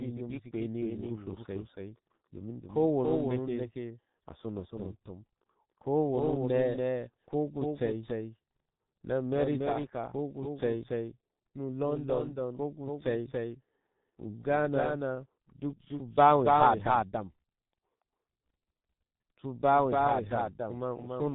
nyom isiki kpeea ni war sopsaii domin ko wani uneke, ashono otom ko wani unee koku cha na a merika koku chei nu london ko ku chei ugana duk su baŋo ihadam, su baŋo ihadam dukma u